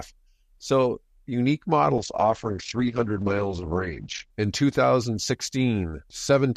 So, unique models offering 300 miles of range in 2016, 17,